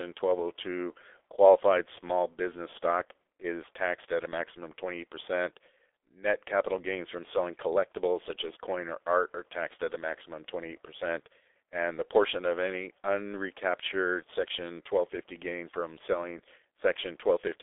1202 qualified small business stock is taxed at a maximum 28%. Net capital gains from selling collectibles such as coin or art are taxed at a maximum 28%. And the portion of any unrecaptured Section 1250 gain from selling Section 1250